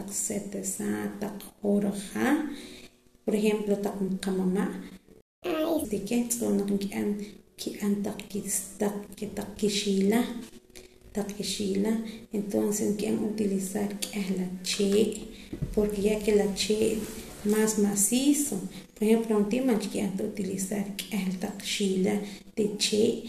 taq setesa taq juruja por ejemplo taq qamama' aa este kieh tz'oo' naq kila' nk'ian taq kixiiila entonces nki'an utilizar k'ieh la chee' porke ya ke la chee' maas maciso por ejemplo ro'na tii man chha nki'an ta utilizar k'ieh la taq xiila de chee'